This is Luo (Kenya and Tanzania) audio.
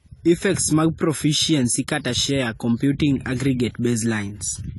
Effects mag profficiency (share) computing aggregate baselines